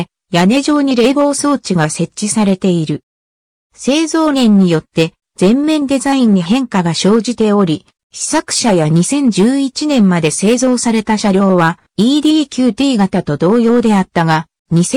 屋根上に冷房装置が設置されている。製造年によって全面デザインに変化が生じており、試作車や2011年まで製造された車両は EDQT 型と同様であったが、